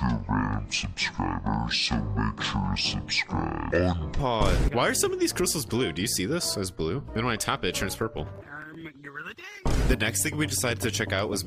to a random subscriber, so make sure to subscribe. Unpause. Why are some of these crystals blue? Do you see this as blue? Then when I tap it, it turns purple. Um, Gorilla The next thing we decided to check out was mountains,